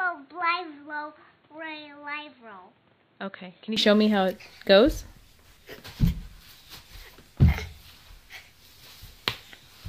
low, live low, ray, live roll. Okay. Can you show me how it goes? sorry,